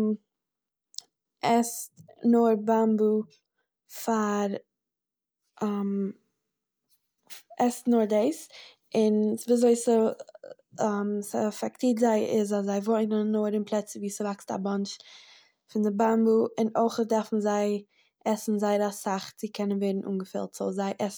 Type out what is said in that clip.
עסט נאר בעמבויא פאר עסט נאר דעס, און וויזוי ס'עפעקטירט זיי איז אז זיי וואוינען נאר אין פלעצער ווי ס'וואקסט א באנטש פון די בעמבויא און אויכעט דארפן זיי עסן זייער אסאך צו קענען ווערן אנגעפילט, סאוי זיי עסן